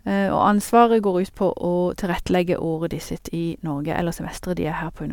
Og ansvaret går ut på tilrettelegge året de sitt i Norge eller semesteret de er her på